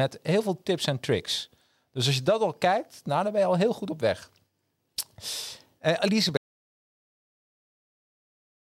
met heel veel tips en tricks. Dus als je dat al kijkt, nou, dan ben je al heel goed op weg. Elisabeth,